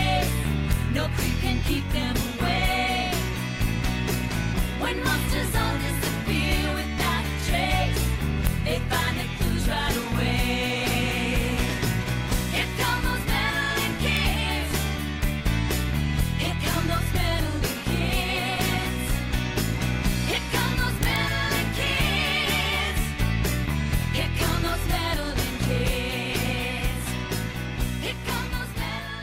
keep them.